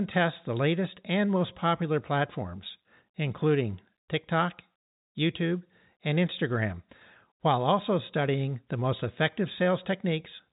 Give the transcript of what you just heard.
and tests the latest and most popular platforms, including TikTok, YouTube, and Instagram, while also studying the most effective sales techniques,